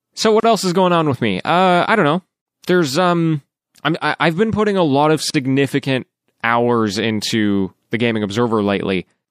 So, what else is going on with me? Uh, I don't know. There's, um, I'm, I, i have been putting a lot of significant hours into the Gaming Observer lately